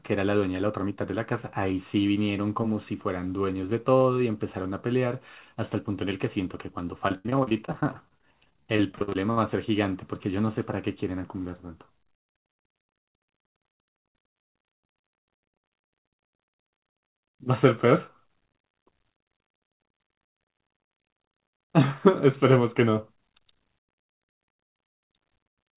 que era la dueña de la otra mitad de la casa, ahí sí vinieron como si fueran dueños de todo y empezaron a pelear, hasta el punto en el que siento que cuando falte mi abuelita... El problema va a ser gigante porque yo no sé para qué quieren acumular tanto. ¿Va a ser peor? Esperemos que no.